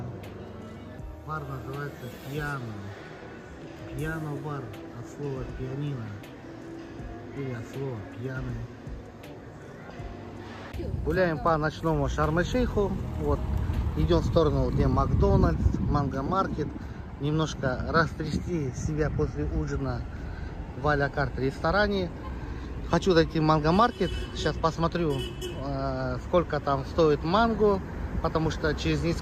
Бар называется Пьяно. Пьяно бар от слова пианино. Или слова пьяный. Гуляем по ночному шарм Вот. Идем в сторону, где Макдональдс, Манго-маркет. Немножко растрясти себя после ужина в а-ля-карт ресторане. Хочу зайти в манго-маркет. Сейчас посмотрю, э, сколько там стоит манго. Потому что через несколько